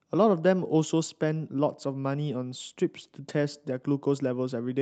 a lot of them also spend lots of money on strips to test their glucose levels every